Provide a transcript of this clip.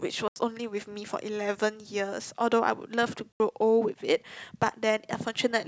which was only for me for eleven years although I would love to grow old with it but then unfortunately